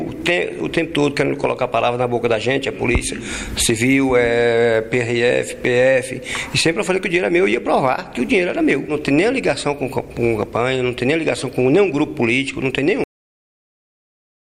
o, te, o tempo todo querendo colocar palavras na boca da gente, a é polícia civil, é, PRF, PF. E sempre eu falei que o dinheiro era é meu ia provar que o dinheiro era meu. Não tem nem ligação com, com campanha, não tem nem ligação com nenhum grupo político, não tem nenhuma.